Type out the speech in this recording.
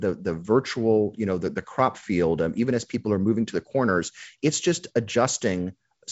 the the virtual, you know, the, the crop field, um, even as people are moving to the corners, it's just adjusting